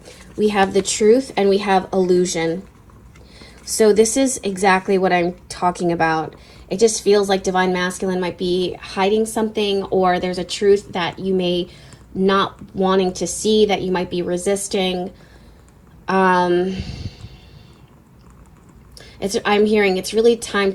we have the truth, and we have illusion. So this is exactly what I'm talking about. It just feels like divine masculine might be hiding something or there's a truth that you may not wanting to see that you might be resisting. Um it's I'm hearing it's really time